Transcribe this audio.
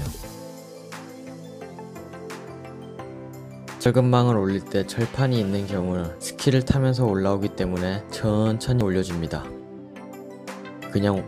철근망을 올릴 때 철판이 있는 경우 스키를 타면서 올라오기 때문에 천천히 올려줍니다. 그냥